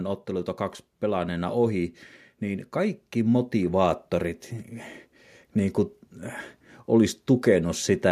otteluita kaksi pelaaneena ohi, niin kaikki motivaattorit niin kuin, äh, olisi tukenut sitä,